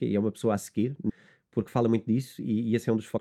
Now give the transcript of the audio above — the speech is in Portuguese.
e é uma pessoa a seguir porque fala muito disso e, e esse é um dos focos